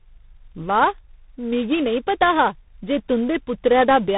वाह्! मिगी नेईं पता हा जे तुं'दे पुत्तरै दा